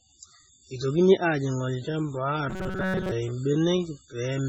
eitokini aajing olchamba aadot aaitau imbenek pee